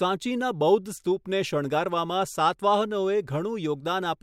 સાંચીના બૌદ્ધ સ્તૂપને શણગારવામાં સાતવાહનોએ ઘણું યોગદાન